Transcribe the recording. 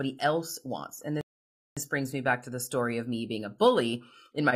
somebody else wants? And this brings me back to the story of me being a bully in my